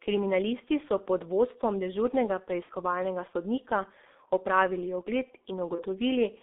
Kriminalisti so pod vodstvom dežurnega preiskovalnega sodnika opravili ogled in ugotovili,